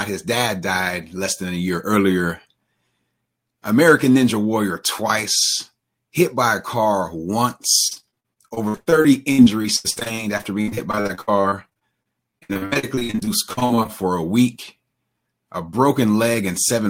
his dad died less than a year earlier, American Ninja Warrior twice, hit by a car once, over 30 injuries sustained after being hit by that car, in a medically induced coma for a week, a broken leg in seven